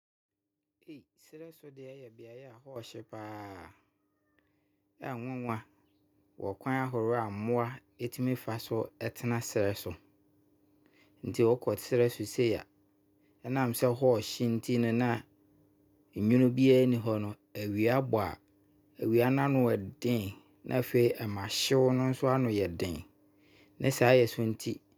serɛ so deɛ yɛ biaeɛ a hɔ ɛhye paa. Ɛwanwan wɔ kwan ahoroɔ a mmoa bɛfa so tena serɛ so. Nti, wo kɔ serɛ so sie a, ɛnam sɛ hɔ ɔhye nti no na nwunu biara nni hɔ no, awia bɔ a, awia no ano ɔden. Afei nso ɛma hyeeɛ no ano yɛ den. Ne saa yɛ so nti,